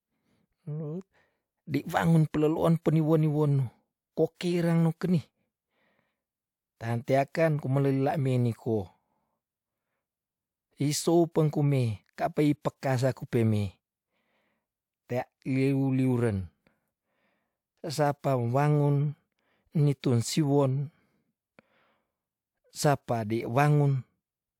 di wangun pele lo on peniwo niwonu kokira nu keni, tante aken ku mele lila meiniko, isu pengkume ka pei peka saku peme tea liu liuren, esapa wangon, nitun siwon, sapa de wangon,